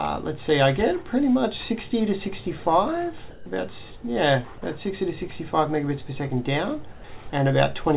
uh, let's see, I get pretty much 60 to 65, about, yeah, about 60 to 65 megabits per second down, and about